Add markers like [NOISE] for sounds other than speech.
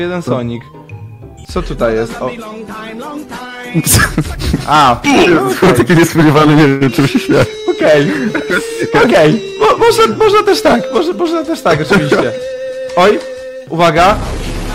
Sonic. Co tutaj jest? O. A. [LAUGHS] [LAUGHS] Było takie niespodziewane, nie wiem, czym się Okej. Okej. Mo- Można, też tak, można, można też tak, oczywiście. Oj, uwaga.